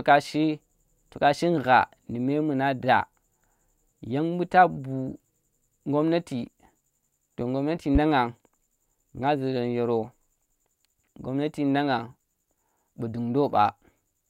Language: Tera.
toka shi toka shingha memuna da yan mbu ta bu gomnati to gomnati nga nang nga ziran yoro gomnati nangan mbu dundo mba